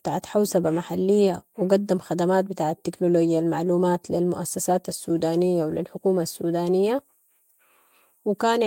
بتاعة حوسبة محلية وقدم خدمات بتاعة التكنولوجيا المعلومات للمؤسسات السودانية وللحكومة السودانية وكان